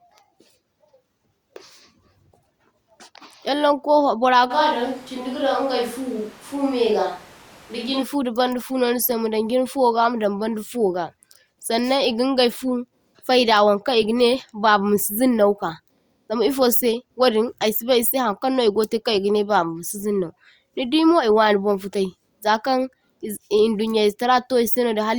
Kellen lofa bara gadaŋ chindi gadaŋ ingai fu fu mega, di jine fu da baŋda fu no nise madaŋ jine fuwoga madaŋ baŋda fuwoga, saŋnaŋ igingai fu faida waŋkaŋ igaŋe baba masi zinnauka, zama ifo se wadin aisibai ise haŋkaŋno igote kan igaŋe baba masi zinnau, nidi mo iwani baŋfutai, zakaŋ iz i idunyayze tara to ise nodin hali